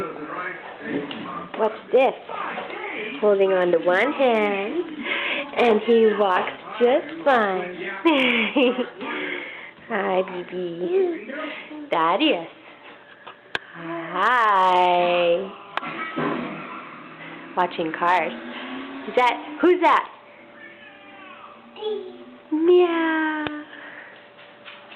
What's this? Holding on to one hand, and he walks just fine. Hi, baby. Darius. Hi. Watching cars. Is that, who's that? Meow.